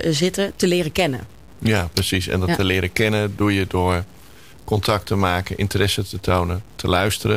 zitten te leren kennen. Ja, precies. En dat te leren kennen doe je door contact te maken, interesse te tonen, te luisteren